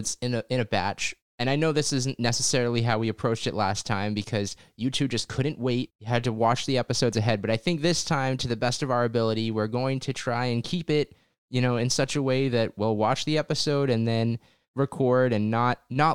in a in a batch and I know this isn't necessarily how we approached it last time because you two just couldn't wait. You had to watch the episodes ahead. But I think this time, to the best of our ability, we're going to try and keep it, you know, in such a way that we'll watch the episode and then record and not not